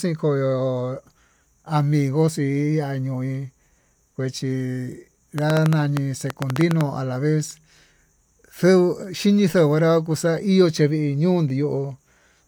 xiin koyó, amigo xii añuí kuichi ya'a nani xekuntino alavez nfeu xinikuna ukuu xa'a ihó xheí ñundió